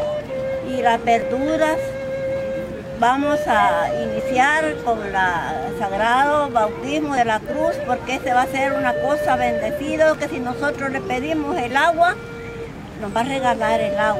y las verduras. Vamos a iniciar con el sagrado bautismo de la cruz porque ese va a ser una cosa bendecida que si nosotros le pedimos el agua, nos va a regalar el agua.